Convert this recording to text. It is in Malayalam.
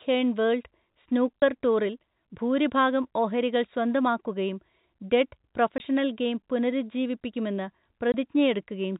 ഹേൺ വേൾഡ് സ്നൂക്കർ ടൂറിൽ ഭൂരിഭാഗം ഓഹരികൾ സ്വന്തമാക്കുകയും 'ഡെഡ്' പ്രൊഫഷണൽ ഗെയിം പുനരുജ്ജീവിപ്പിക്കുമെന്ന് പ്രതിജ്ഞയെടുക്കുകയും